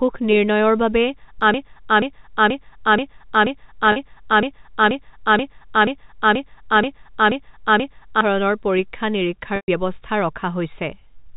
নিৰ্ণয়ৰ বাবে আমি ধৰণৰ পৰীক্ষা নিৰীক্ষাৰ ব্যৱস্থা ৰখা হৈছে।